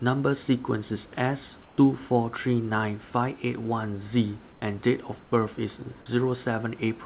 Number sequence IS S two four three nine five eight one Z and Date of birth IS Zero seven April